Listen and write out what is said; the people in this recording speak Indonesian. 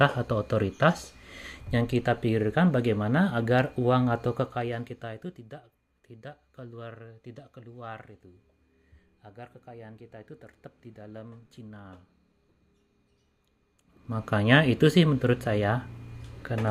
atau otoritas yang kita pikirkan bagaimana agar uang atau kekayaan kita itu tidak tidak keluar tidak keluar itu agar kekayaan kita itu tetap di dalam Cina makanya itu sih menurut saya